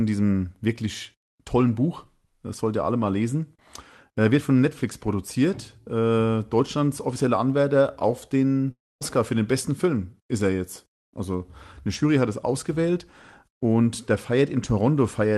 diesem wirklich tollen Buch. Das sollt ihr alle mal lesen. Äh, wird von Netflix produziert. Äh, Deutschlands offizieller Anwärter auf den Oscar für den besten Film ist er jetzt. Also eine Jury hat es ausgewählt und der feiert in Toronto feiert